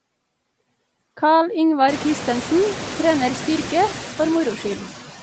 Carl Yngvar Christensen trener styrke for moro skyld.